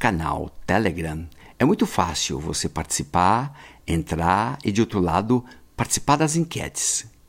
canal Telegram, é muito fácil você participar, entrar e, de outro lado, participar das enquetes.